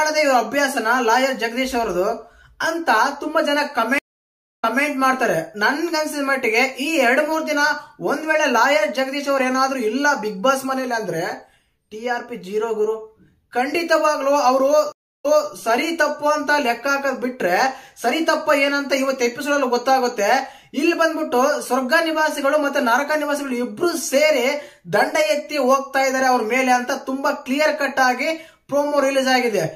ಆಡದೆ ಇವ್ರ ಅಭ್ಯಾಸನ ಲಾಯರ್ ಜಗದೀಶ್ ಅವರದು ಅಂತ ತುಂಬಾ ಜನ ಕಮೆಂಟ್ ಮಾಡ್ತಾರೆ ನನ್ಗನ್ಸಿದ ಮಟ್ಟಿಗೆ ಈ ಎರಡ್ ಮೂರ್ ದಿನ ಒಂದ್ ವೇಳೆ ಲಾಯರ್ ಜಗದೀಶ್ ಅವ್ರು ಏನಾದ್ರು ಇಲ್ಲ ಬಿಗ್ ಬಾಸ್ ಮನೇಲಿ ಅಂದ್ರೆ ಟಿ ಆರ್ ಪಿ ಜೀರೋ ಗುರು ಖಂಡಿತವಾಗ್ಲು ಅವರು ಸರಿ ತಪ್ಪು ಅಂತ ಲೆಕ್ಕ ಹಾಕೋದ್ ಬಿಟ್ರೆ ಸರಿ ತಪ್ಪ ಏನಂತ ಇವತ್ತು ಎಪಿಸೋಡ್ ಅಲ್ಲಿ ಗೊತ್ತಾಗುತ್ತೆ ಇಲ್ಲಿ ಬಂದ್ಬಿಟ್ಟು ಸ್ವರ್ಗ ನಿವಾಸಿಗಳು ಮತ್ತೆ ನರಕ ನಿವಾಸಿಗಳು ಇಬ್ರು ಸೇರಿ ದಂಡ ಎತ್ತಿ ಹೋಗ್ತಾ ಇದಾರೆ ಅವ್ರ ಮೇಲೆ ಅಂತ ತುಂಬಾ ಕ್ಲಿಯರ್ ಕಟ್ ಆಗಿ ಪ್ರೋಮೋ ರಿಲೀಸ್ ಆಗಿದೆ